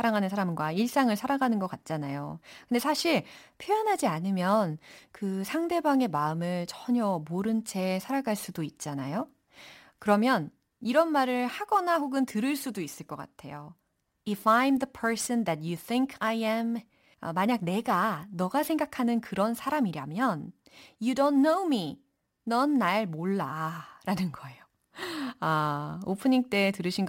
사랑하는 사람과 일상을 살아가는 것 같잖아요. 근데 사실 표현하지 않으면 그 상대방의 마음을 전혀 모른 채 살아갈 수도 있잖아요. 그러면 이런 말을 하거나 혹은 들을 수도 있을 것 같아요. If I'm the person that you think I am, 어, 만약 내가 너가 생각하는 그런 사람이라면, you don't know me. 넌 날 몰라. 라는 거예요. 아, 오프닝 때 들으신